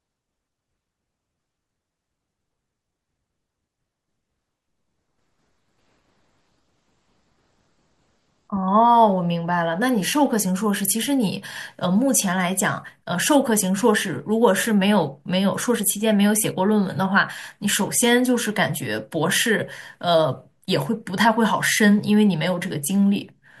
哦，我明白了。那你授课型硕士，其实你呃，目前来讲，呃，授课型硕士如果是没有没有硕士期间没有写过论文的话，你首先就是感觉博士呃也会不太会好申，因为你没有这个经历。